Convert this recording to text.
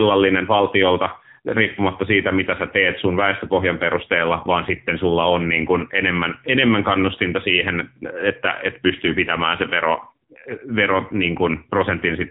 illallinen valtiolta, riippumatta siitä, mitä sä teet sun väestöpohjan perusteella, vaan sitten sulla on niin kuin enemmän, enemmän kannustinta siihen, että, että pystyy pitämään se vero verot niin kuin prosentin